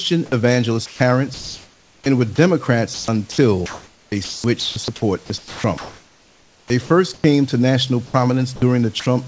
evangelist parents, and with Democrats until they switched to support Mr. Trump. They first came to national prominence during the Trump